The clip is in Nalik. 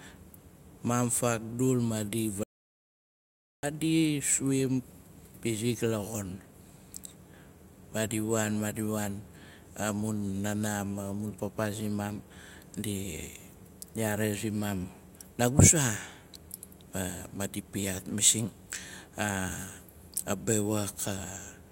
mam fakdul madi vaalaau. Madi swim, pizik la xon. Maddi waan maadi waan. amun naanaa ma mun paapa zimaam, di yaari zimam,"nagu sa?" Ma madi piat masing, a bewa